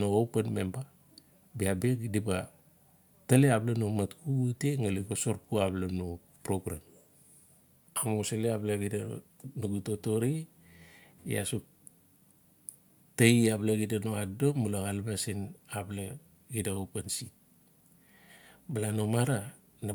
no open memba, bia bi di ba tali abia no mat xuxute ngali xosar pua abala no program. Amusili abala xida, nugu totore, iaa suk taii abala xide no adodo mula xalame siin abala xida open seat. Balano mara